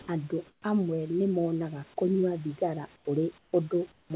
Andũ amwe nĩ monaga kũnyua thigara ũrĩ ũndũ